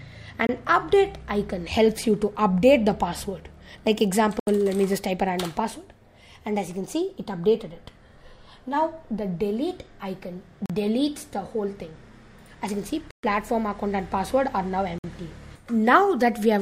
and update icon helps you to update the password like example let me just type a random password and as you can see it updated it now the delete icon deletes the whole thing as you can see platform account and password are now empty now that we have